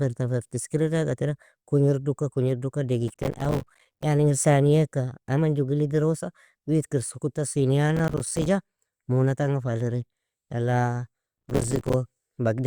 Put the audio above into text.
ferta ferta iskira daga tira kugnir duka kugnir duka دقيقتين او, yani ingir saniyeaka, aman jugil idrosa, widkir su_kuta sinya ana russija, muna tanga fa alliri. Yala ruzzigo, bagdi